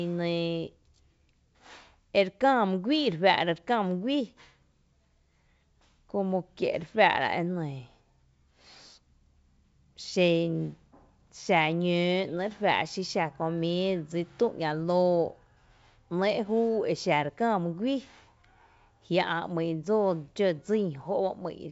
nɇɇ ere käá mý guíi re käá mý guíi, como que re faa’ra e nɇɇ xen xa ñóo ‘nɇ’ xí xa kö mii dsí tü ‘ña loo nɇɇ’ júú exa re kää mý guíi ajia’ ä’ ‘my’n dsoo dxó dsín jó’ ba ‘mý’n